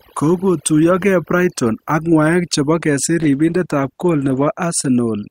Kogotuiyogee Brighton ak ng'waek chebo kesir ribindet ab gool nebo Arsenal